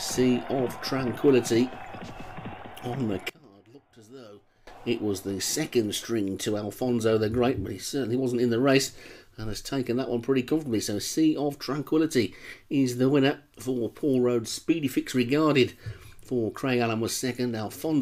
Sea of Tranquility on the card looked as though it was the second string to Alfonso the Great, but he certainly wasn't in the race and has taken that one pretty comfortably. So Sea of Tranquility is the winner for Paul Rhodes. Speedy Fix regarded for Craig Allen was second. Alfonso